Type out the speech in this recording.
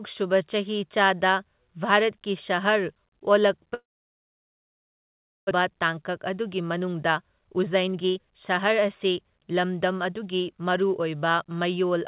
ꯁꯨꯕ ꯆꯍꯤꯆꯥꯗ ꯚꯥꯔꯠꯀꯤ ꯁꯍꯔ ꯑꯣꯜꯂꯛꯄꯒꯤ ꯇꯥꯡꯀꯛ ꯑꯗꯨꯒꯤ ꯃꯅꯨꯡꯗ ꯎꯖꯖꯩꯟꯒꯤ ꯁꯍꯔ ꯑꯁꯤ ꯂꯝꯗꯝ ꯑꯗꯨꯒꯤ ꯃꯔꯨꯑꯣꯏꯕ ꯃꯌꯣꯜ